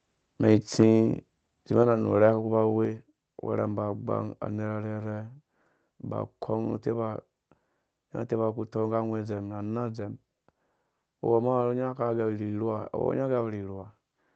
umɛn itsĩ itisĩmẽn nu urhenga uku ubawe, awɛrha mum aba gbang anɛnga arherhɛ, aba akɔng mu utepa unya utepa uku ukɔng nggu awɛdzɛm nu nad~dzɛm uwɔ anya ugɛ awu irhuwa